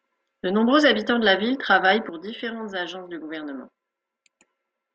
De nombreux habitants de la ville travaillent pour différentes agences du gouvernement.